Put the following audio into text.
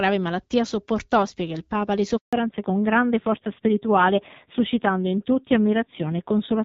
grave malattia, sopportò, spiega il Papa, le sofferenze con grande forza spirituale, suscitando in tutti ammirazione e